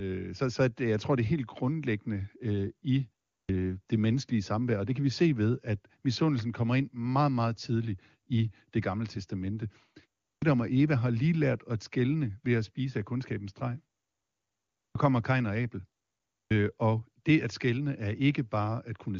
Øh, så så det, jeg tror, det er helt grundlæggende øh, i øh, det menneskelige samvær, og det kan vi se ved, at misundelsen kommer ind meget, meget tidligt i det gamle testamente. Adam og Eva har lige lært at skælne ved at spise af kundskabens træ. kommer Kain og Abel. Øh, og det at skælne er ikke bare at kunne